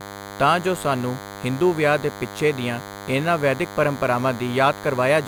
ਤਾਂ ਜੋ ਸਾਨੂੰ ਹਿੰਦੂ ਵਿਆਹ ਦੇ ਪਿੱਛੇ ਦੀਆਂ ਇਨ੍ਹਾਂ ਵੈਦਿਕ ਪਰੰਪਰਾਵਾਂ ਦੀ ਯਾਦ ਕਰਵਾਇਆ